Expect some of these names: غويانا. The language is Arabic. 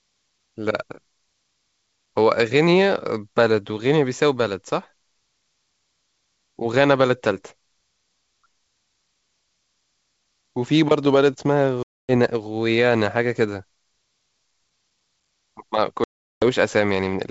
لا هو غينيا بلد وغينيا بيساو بلد صح وغانا بلد تالتة وفي برضو بلد اسمها غوانا غويانا حاجة كده ما كلهم لقوش أسامي يعني من قلة